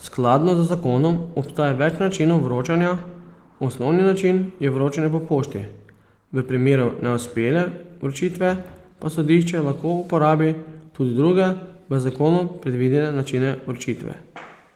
Skladno z zakonom obstaja več načinov vročanja, osnovni način je vročanje po pošti, v primeru neuspele vročitve pa sodišče lahko uporabi tudi druge v zakonu predvidene načine vročitve.